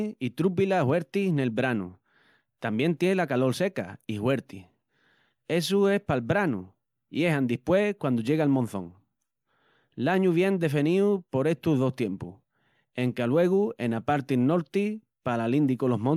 i trúbilas huertis nel branu. Tamién tié la calol seca i huerti, essu es pal branu i es andispués quandu llega'l monzón. L'añu vien defeníu por estus dos tiempus, enque aluegu ena parti'l norti pala lindi colos